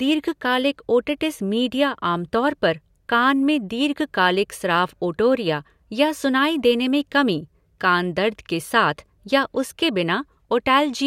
दीर्घकालिक otitis media आमतौर पर कान में दीर्घकालिक स्राव ओटोरिया, या सुनाई देने में कमी, कान दर्द के साथ या उसके बिना ओटैल्जि